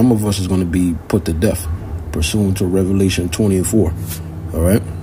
of us is going to be put to death pursuant to Revelation 24. All right.